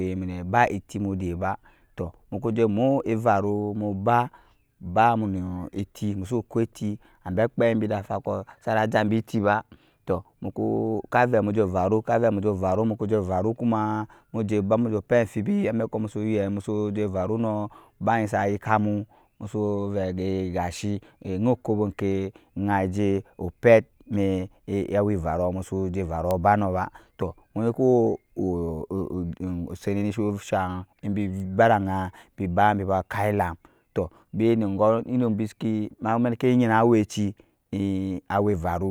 wɛyokɔɔ ba etɛ ba tɔɔ muku jɛ ma evarumuba bamu nɛ etɛ musu ko ɛtɛ xam be kipɛ bɛ da fankɔɔ sa na jambɛ ete ba ttɔɔ muku kave muku yɛ varu muku jɛ varu kumamu jɛbaopet xamfibi amɛkɔɔ musu jɛ yɛnjɛ varu nɔɔ ba gyi sa yaka mu vɛ gashi jyai evɔbɔɔ kɛ jɛ jyai jɛ pɛt na awe varu mu su jɛba nɔba tɔɔ mu sai nɛ ni bi bada ajan ɔbi ba kap elam tɔɔ biye nu dokɔɔ ma niki jyena awɛcɛ awɛ varu